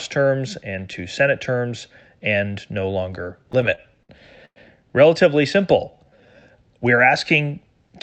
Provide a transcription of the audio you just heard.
terms and two Senate terms and no longer limit. Relatively simple. We are asking